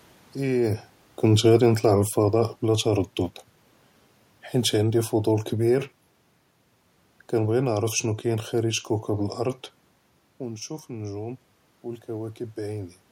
אִיה כְּנִת גַ'אִי נְטְלַע לֶלְפֶצַאע בְּלָא תְּרַדְּד, חִיַת עַנְדִי פְּצּוּל כְּבִּיר כַּאנְבְּחִי נְעַרֶף אֶשְׁנוּ כַּאִין חַאגִ'ר כּוּכַּב אֶלְאַרְד וְנְשּׁוּף אֶנְנְּגּוּם וְאֶלְכַּוָּاكַּב בְּעֵינַי,